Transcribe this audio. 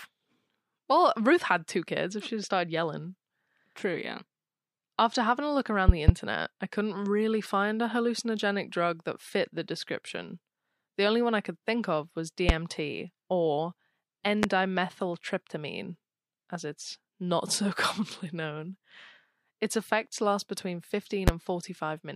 Well, Ruth had two kids if she started yelling. True, yeah. After having a look around the internet, I couldn't really find a hallucinogenic drug that fit the description. The only one I could think of was DMT or N-dimethyltryptamine, as it's not so commonly known. Its effects last between 15 and 45